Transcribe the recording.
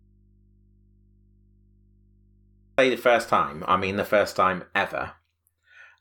say the first time, I mean the first time ever.